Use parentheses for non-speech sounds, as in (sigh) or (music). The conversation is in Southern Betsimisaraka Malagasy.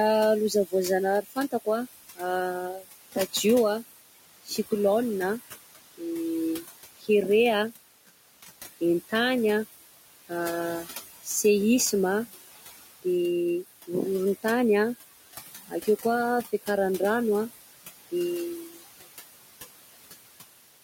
loza voajanahary fantako: (hesitation) tadio a, cyclone a, de (hesitation) kerè a, entany, (hesitation) seisma, de horohorontany, ake koa fekaran'ny rano a, de tadionà fasika.